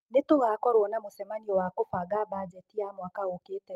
Nĩ tũgakorũo na mũcemanio wa kũbanga mbanjeti ya mwaka ũũkĩte